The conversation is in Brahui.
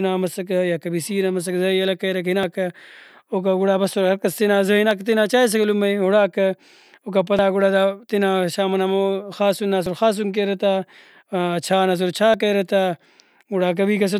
نا مسکہ یا کبھی سی ئنا مسکہ زہ یلہ کریرکہ ہناکہ اوکا گڑا بسرہ ہر کس تینا زہ ہناکہ تینا چاہسکہ لمہ ئے اُڑاکہ اوکا پدا گڑا دا تینا شام ئنا ہمو خاسن نا اسہ وار خاسن کیرہ تا چاء ئنا اسر چاء کریرہ تا گڑا کبھی کس